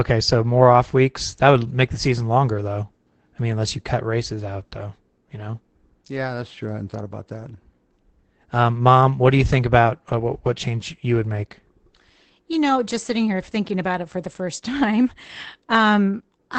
Okay, so more off weeks. That would make the season longer, though. I mean, unless you cut races out, though, you know? Yeah, that's true. I hadn't thought about that. Um, Mom, what do you think about uh, what, what change you would make? You know, just sitting here thinking about it for the first time, um,